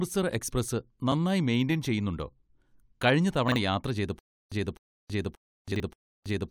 Amritsar express നന്നായി maintain ചെയ്യുന്നുണ്ടോ? കഴിഞ്ഞ തവണ യാത്ര ചെയ്തപ്പോൾ ടോയ്ലറ്റുകൾ